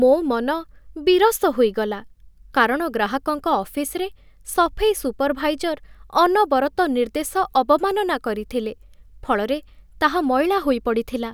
ମୋ ମନ ବିରସ ହୋଇଗଲା, କାରଣ ଗ୍ରାହକଙ୍କ ଅଫିସରେ ସଫେଇ ସୁପରଭାଇଜର୍ ଅନବରତ ନିର୍ଦ୍ଦେଶ ଅବମାନନା କରିଥିଲେ, ଫଳରେ ତାହା ମଇଳା ହୋଇ ପଡ଼ିଥିଲା।